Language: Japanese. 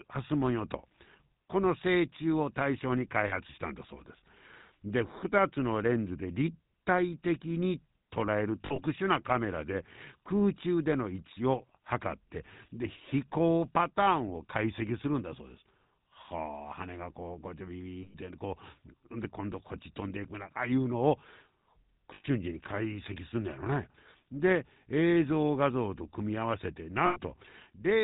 ハスモンヨトこの成虫を対象に開発したんだそうです。で2つのレンズで立体的に捉える特殊なカメラで空中での位置を測ってで飛行パターンを解析するんだそうです。はあ羽がこうこうやってビビてこうで今度こっち飛んでいくなあいうのを瞬時に解析するんやろね。で映像画像と組み合わせてなと